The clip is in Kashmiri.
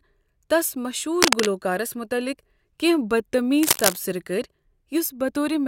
تس مشہوٗر گلوکارس متعلق کٮ۪نٛہہ بدتمیز تبصرٕ کٔرۍ یس بطور